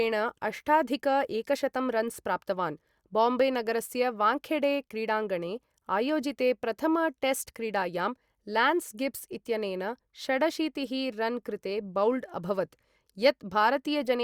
अष्टाधिक एकशतं रन्स् प्राप्तवान्, बाम्बे नगरस्य वाङ्खेडे क्रीडाङ्गणे आयोजिते प्रथम टेस्ट् क्रीडायाम् ल्यान्स् गिब्स् इत्यनेन षडशीतिः रन् कृते बौल्ड् अभवत्, यत् भारतीयजनेभ्यः